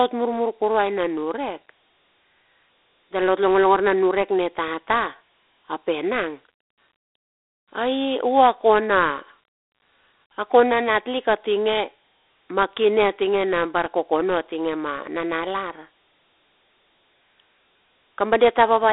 mur kurua na niurek, dala ot longo longor na tata ap enang. Ai ua a kona, a kona nat lik atinge, ma kine tinge na barkokono a tinge ma nanalar. Kamba dia ta